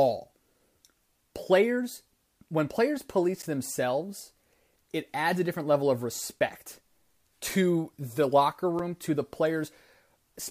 all, players when players police themselves, it adds a different level of respect to the locker room, to the players,